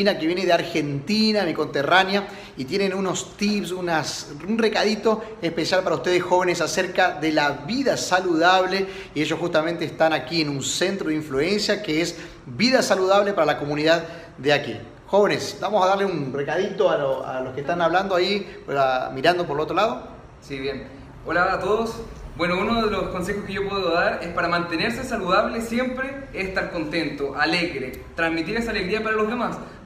que viene de Argentina, mi conterránea, y tienen unos tips, un recadito especial para ustedes jóvenes acerca de la vida saludable y ellos justamente están aquí en un centro de influencia que es vida saludable para la comunidad de aquí. Jóvenes, vamos a darle un recadito a, los que están hablando ahí, mirando por el otro lado. Sí, bien. Hola a todos. Bueno, uno de los consejos que yo puedo dar es para mantenerse saludable siempre estar contento, alegre, transmitir esa alegría para los demás,